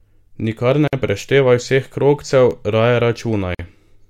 Nikar ne preštevaj vseh krogcev, raje računaj.